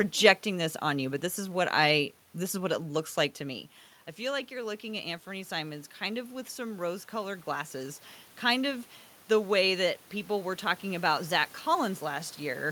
projecting this on you, but this is what I this is what it looks like to me. I feel like you're looking at Anthony Simons kind of with some rose colored glasses, kind of the way that people were talking about Zach Collins last year